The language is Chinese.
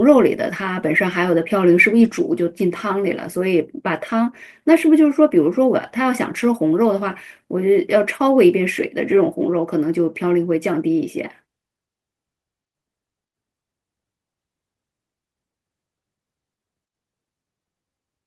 肉里的它本身含有的嘌呤，是不是一煮就进汤里了？所以把汤，那是不是就是说，比如说我他要想吃红肉的话，我就要焯过一遍水的这种红肉，可能就嘌呤会降低一些。